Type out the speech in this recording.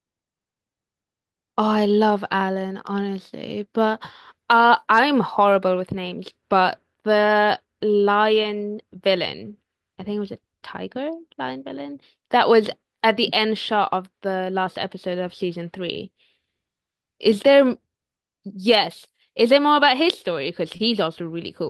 Oh, I love Alan, honestly, but uh, I'm horrible with names. But the lion villain, I think it was a tiger lion villain, that was at the end shot of the last episode of season three. Is there, yes, is there more about his story? Because he's also really cool.